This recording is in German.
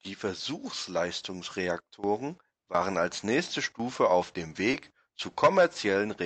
Die Versuchs-Leistungsreaktoren waren als nächste Stufe auf dem Weg zu kommerziellen